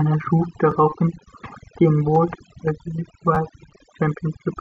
erschuf daraufhin den "World Heavyweight Championship"